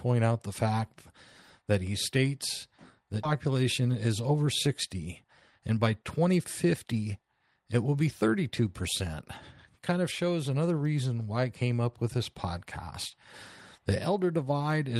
point out the fact that he states that population is over 60 and by 2050 it will be 32%. Kind of shows another reason why I came up with this podcast. The elder divide is